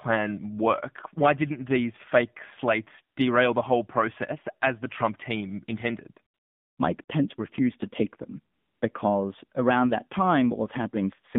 plan work? Why didn't these fake slates derail the whole process as the Trump team intended? Mike Pence refused to take them because around that time, what was happening